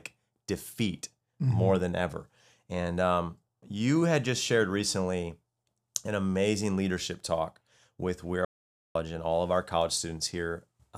defeat mm-hmm. more than ever. And um, you had just shared recently an amazing leadership talk with We Are College and all of our college students here